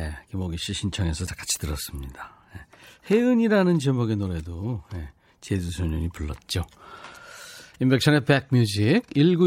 예, 김호기 씨 신청해서 같이 들었습니다. 예, 혜은이라는 제목의 노래도 예, 제주 소년이 불렀죠. 인백션의 백뮤직